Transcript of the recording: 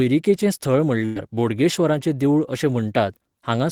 सोयरीकेचें स्थळ म्हणल्यार बोडगेश्वराचें देवूळ अशें म्हणटात, हांगा